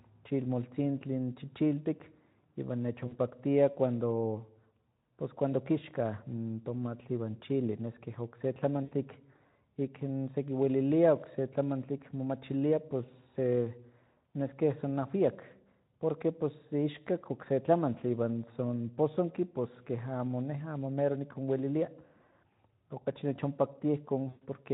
chilmoltzintli chichiltik, iwan nechonpaktia cuando pos cuando kixkah n tomatl iwan chili, nes keh okse tlamantli ik sekiweilia, okse tlamantli ik sekimachilia pues se, neskeh san ahwiak porque pues ixkak okse tlamantli, iwan son posoni pos keh amo neh amo mero nikonwelilia, okachi nechonpaktia ihkon porque